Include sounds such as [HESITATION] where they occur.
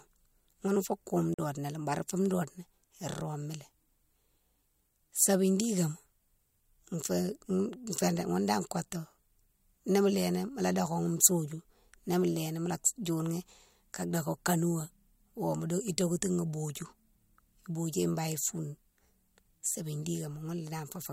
ghounne fou koume dode na lé bari iromi lé. Sabaye dikema fé [HESITATION] fé dé, ghounne dane kotou, nimo léni mola dokéghi sodiou, nimo léni mola dioughi ga doké kanouwa wo idokotine bodiou, bodiouyé banne founi, sabaye dikema ghounne danne fé fou